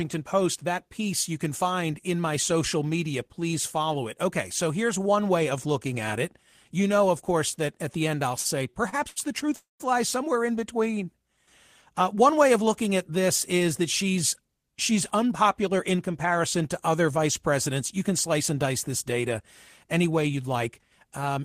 Post. That piece you can find in my social media. Please follow it. Okay, so here's one way of looking at it. You know, of course, that at the end I'll say, perhaps the truth lies somewhere in between. Uh, one way of looking at this is that she's she's unpopular in comparison to other vice presidents. You can slice and dice this data any way you'd like. Um,